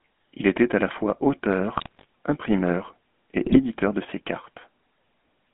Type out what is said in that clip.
Il était à la fois auteur, imprimeur et éditeur de ses cartes.